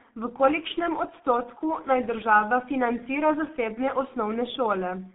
v kolikšnem odstotku naj država financira zasebne osnovne šole.